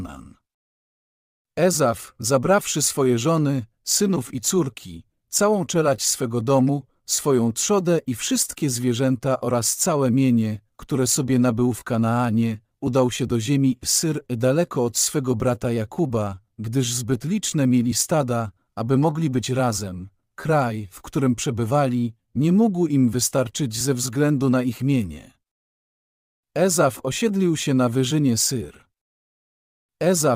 Kanan. Ezaw, zabrawszy swoje żony, synów i córki, całą czelać swego domu, swoją trzodę i wszystkie zwierzęta oraz całe mienie, które sobie nabył w Kanaanie, udał się do ziemi Syr daleko od swego brata Jakuba, gdyż zbyt liczne mieli stada, aby mogli być razem. Kraj, w którym przebywali, nie mógł im wystarczyć ze względu na ich mienie. Ezaf osiedlił się na wyżynie Syr. Ezaf